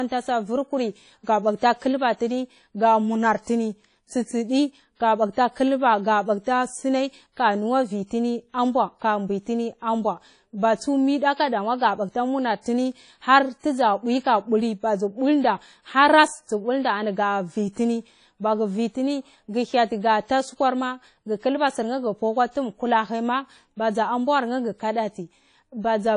mdpor kru ga bata kulu tini ga munanta tini tsi tsi di ga balta kulba ka lungwa vwi tini ambwa ka vwi tini ambea ka loata vwitini tsu midak gadamu leabata nbwi tini har tudza pwi ko tali nda har dza pul ani ga vwi tini magu vwi tini magu hyoti ta sukwar ma gu kulba surnat gu pu akwa tuhum kulahuma baza ambwar nheh ma gu hadati baza